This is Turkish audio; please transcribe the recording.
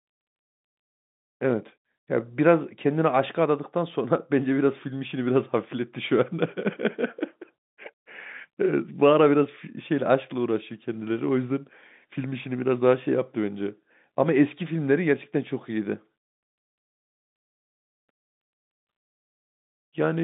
evet. Ya biraz kendini aşka adadıktan sonra bence biraz film işini biraz hafifletti şu an. Evet, bu ara biraz fi- şeyle aşkla uğraşıyor kendileri. O yüzden film işini biraz daha şey yaptı bence. Ama eski filmleri gerçekten çok iyiydi. Yani